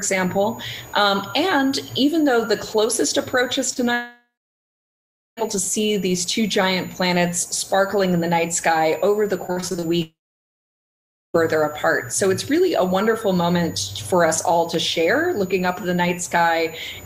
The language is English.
example. Um, and even though the closest approach is tonight, able to see these two giant planets sparkling in the night sky over the course of the week further apart. So it's really a wonderful moment for us all to share, looking up at the night sky